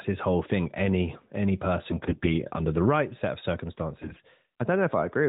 his whole thing. Any any person could be under the right set of circumstances. I don't know if I agree